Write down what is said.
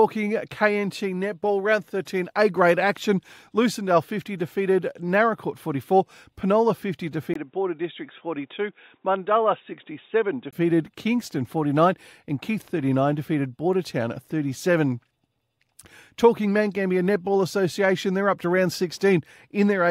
Talking KNT netball, round 13, A grade action. Lucindale 50 defeated Naracoorte 44. Penola 50 defeated Border Districts 42. Mundulla 67 defeated Kingston 49. And Keith 39 defeated Bordertown at 37. Talking Mount Gambier Netball Association, they're up to round 16 in their A